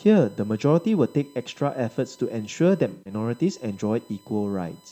here the majority will take extra efforts to ensure that minorities enjoy equal rights